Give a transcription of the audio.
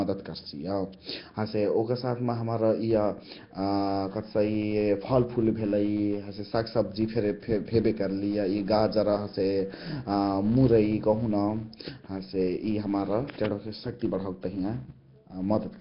मदत कर्सिय । हसे ओकर साथ म हमार इअ कथी कहसाइ फलफुल भेलाई । हसे साग सब्जी फेरी भेबे कर्लिय इ गाजर हसे, अ मुरै कहोन । हसे इअ हमार टेणवक शक्ती बण्हावके तहिया अ मदत